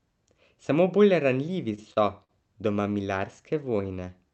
Samo bolj ranljivi so do mamilarske vojne.